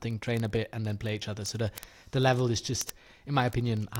train a bit, and then play each other. So the, the level is just, in my opinion,